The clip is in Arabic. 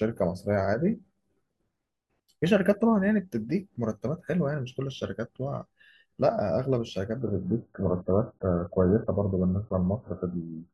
شركة مصرية عادي في شركات طبعا يعني بتديك مرتبات حلوة يعني مش كل الشركات بتوع لا أغلب الشركات بتديك مرتبات آه، كويسة برضو بالنسبة لمصر في